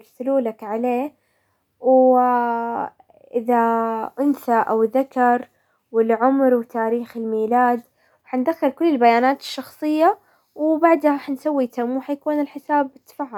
يرسلوا لك عليه، اذا انثى او ذكر، والعمر، وتاريخ الميلاد، حندخل كل البيانات الشخصية، وبعدها حنسوي تم، حيكون الحساب تفعل.